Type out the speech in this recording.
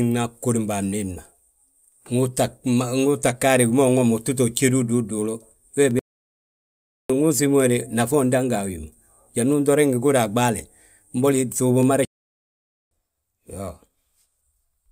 ggudim bâan hémma. Ndu utaa ggaadi wi ma unwom utito jódi ududuulu, we ndu usiim we de, nafan undaŋ ga a wi ma, jandi uto riŋi gudi a ɓaale. Mbo ŧuubu mada